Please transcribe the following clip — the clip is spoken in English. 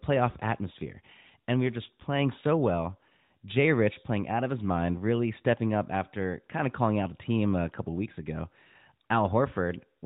playoff atmosphere. And we were just playing so well. Jay Rich playing out of his mind, really stepping up after kind of calling out the team a couple weeks ago. Al Horford